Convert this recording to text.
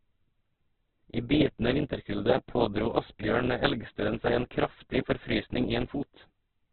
I bitende vinterkulde pådro Asbjørn Elgstøen seg en kraftig forfrysning i en fot.